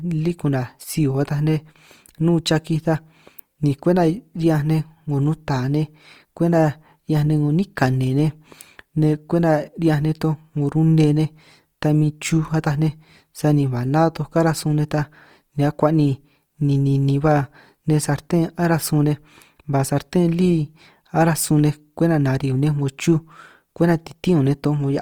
lí ku'naj siu ataj nej nnun chakij ta ni kwenta ri'ñanj nej 'ngo nuta nej, kwenta 'hiaj nej 'ngo 'nín kane nej, nej kwenta 'hiaj nej toj 'ngo rune nej ta min chuj ataj nej, sani ba ná toj karáj sun nej ta ni akuan' ni ni ninin ba nej sarten aráj sun nej, ba sarten lí ará sun nej kwenta nari ñun nej 'ngo chuj kwenta titín ñun nej toj 'ngo